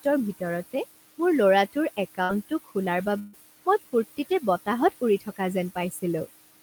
ভিতৰতে মোৰ ল'ৰাটোৰ একাউণ্টটো খোলাৰ বাবে মই ফূৰ্তিতে বতাহত উৰি থকা যেন পাইছিলোঁ।